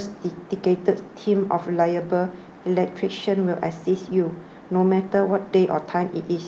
dedicated team of reliable electricians will assist you no matter what day or time it is